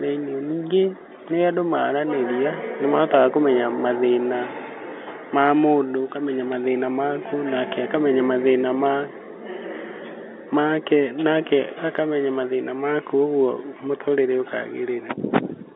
Ningĩ rĩrĩa andũ maranĩria nĩ mahotaga kũmenya mathĩna ma mũndũ, ũkamenya mathĩna maku nake akamenya mathĩna make, nake akamenya mathĩna maku, ũguo mũtũrĩre ũkagĩrĩra.